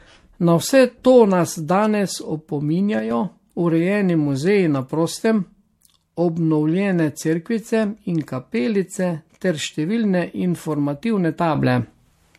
Na vse to nas danes opominjajo urejeni muzeji na prostem, obnovljene cerkvice in kapelice ter številne informativne table.